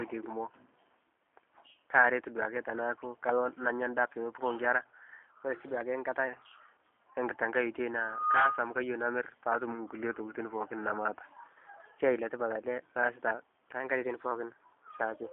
nkoitoi kumok, kaaret dulae tenaaku kalo nanya endaa pee mepukoo inkera, ore sii duake enkata te nkae oitoi naa kaas amu kayeu namir paatum inkulie tokitin pookin namaata, esiai le tipat ele laasita te nkatitin pookin oshi ake.